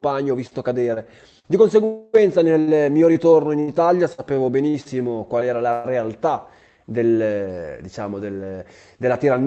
compagni ho visto cadere. Di conseguenza, nel mio ritorno in Italia sapevo benissimo qual era la realtà del, diciamo, del- della